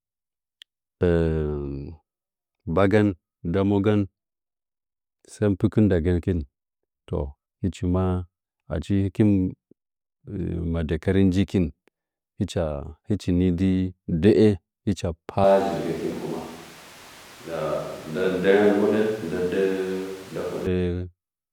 bagən nda mogən sən pɨkɨn ndagəkin to hɨchi ma achi hɨkin ma dəkəri njikin hɨcha hɨchi di də'ə hɨcha pwa'a zhiri gəkin kuma ndaa ndəngəm ho dən de nda hoɗə